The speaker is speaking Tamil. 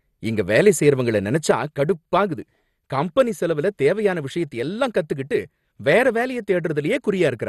இங்க வேலை செய்றவங்கள நினைச்சா கடுப்பாகுது. கம்பெனி செலவுல தேவையான விஷயத்தை எல்லாம் கத்துக்கிட்டு வேற வேலைய தேடறதுலேயே குறியா